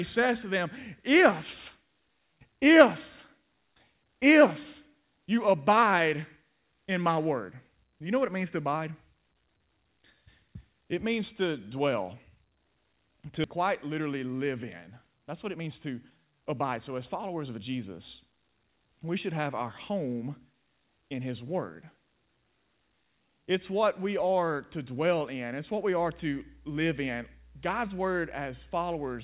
says to them, If, if, if you abide in my word. You know what it means to abide? It means to dwell, to quite literally live in. That's what it means to abide. So, as followers of Jesus, we should have our home in His Word. It's what we are to dwell in, it's what we are to live in. God's Word, as followers